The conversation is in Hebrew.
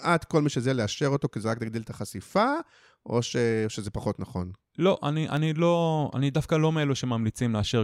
כמעט כל מי שזה, לאשר אותו, כי זה רק להגדיל את החשיפה, או ש... שזה פחות נכון? לא, אני, אני לא, אני דווקא לא מאלו שממליצים לאשר